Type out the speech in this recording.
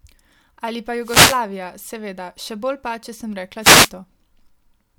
Ali pa Jugoslavija, seveda, še bolj pa, če sem rekla Tito.